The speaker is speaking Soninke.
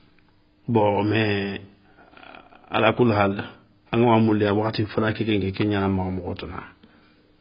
bon mais alakoulihal angama mouli wakhati fana kekenke ké gnana makha mokho tana,